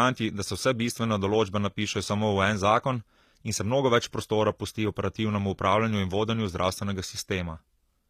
varianti, da se vse bistvene določbe napišejo samo v en zakon in se mnogo več prostora pusti operativnemu upravljanju in vodenju zdravstvenega sistema.